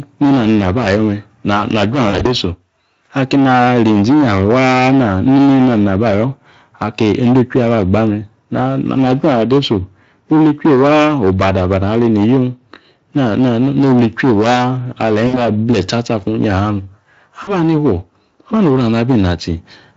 nene adeso akeni arinzi inyafe waa na nena nina aba ayo aki ende ochwi eeyi aba agba me na juyanze adeso. Olechu eeyi waa obada hada aleni iyiung no olechu eeyi waa aleeyi abu tsatsa kung inyaha me̱, aba hani fuo, ma noru ani abi natsi,